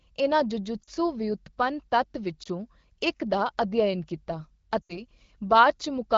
ਇਨ੍ਹਾਂ ਜੁਜੁਤਸੂ ਵਿਉਤਪੰਨ ਤੱਤ ਵਿੱਚੋਂ ਇੱਕ ਦਾ ਅਧਿਐਨ ਕੀਤਾ ਅਤੇ ਬਾਅਦ 'ਚ